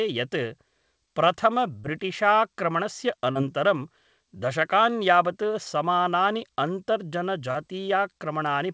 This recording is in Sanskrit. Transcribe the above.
यत् प्रथमब्रिटिशाक्रमणस्य अनन्तरं दशकान् यावत् समानानि अन्तर्जनजातीयाक्रमणानि